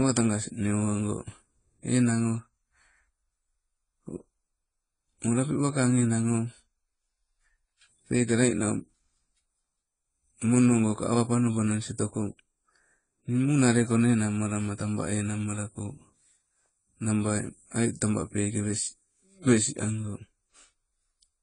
awa tangas nnee owagoo enang o, o lapi wakang enang oh pekala ninau mono goo ka awa panopanos otokong nii muna lema enang malama taba enang malako, ai naai taba peke wesiango.